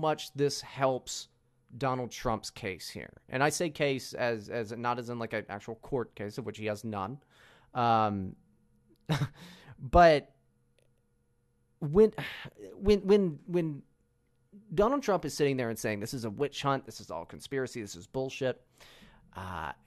much this helps Donald Trump's case here. And I say case as as not as in like an actual court case of which he has none. Um, but when when when when Donald Trump is sitting there and saying, This is a witch hunt. This is all conspiracy. This is bullshit. Uh,